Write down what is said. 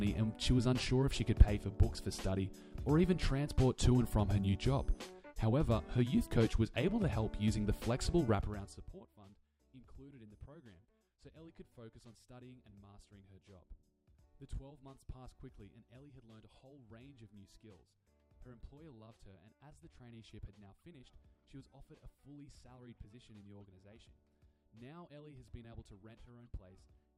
and she was unsure if she could pay for books for study or even transport to and from her new job. However, her youth coach was able to help using the flexible wraparound support fund included in the program, so Ellie could focus on studying and mastering her job. The 12 months passed quickly and Ellie had learned a whole range of new skills. Her employer loved her, and as the traineeship had now finished, she was offered a fully salaried position in the organization. Now Ellie has been able to rent her own place